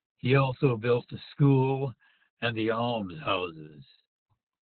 He also built the school and almshouses.